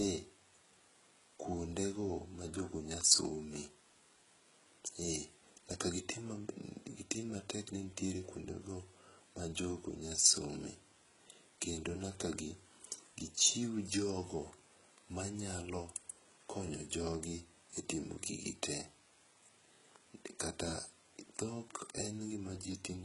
kuonde go ma jogo nya some. E nyaka gitim matek ni nitiere kuonde go ma jogo nyasome. Kendo nyak gichiw jogo manyalo konyo jogi e timo gigi te. Kat dhok en gima tinde